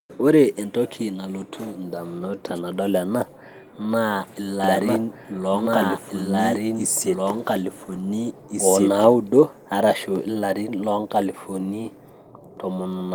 ore entoki nalotu indamunot tenadol ena naa ilarin loonkalifuni isiet o naudo arashu ilarin loonkalifuni tomon